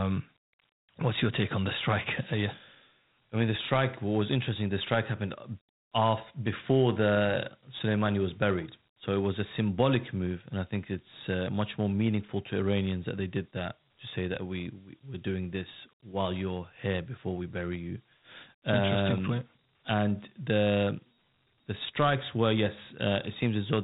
what's your take on the strike? yeah. I mean, the strike was interesting. The strike happened off before the Soleimani was buried. So it was a symbolic move, and I think it's uh, much more meaningful to Iranians that they did that to say that we, we are doing this while you're here before we bury you. Um, interesting point. And the the strikes were yes, uh, it seems as though